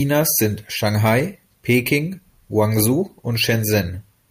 Chinas sind Shanghai, Peking, Guangzhou und Shenzhen.